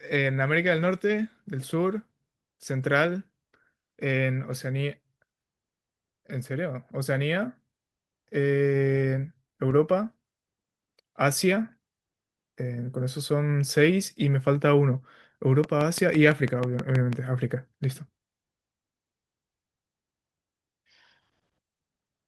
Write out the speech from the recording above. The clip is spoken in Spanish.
en América del Norte, del Sur, Central, en Oceanía, ¿en serio? Oceanía, en Europa. Asia Eh, con eso son seis y me falta uno. Europa, Asia y África, obvio- obviamente. África, listo.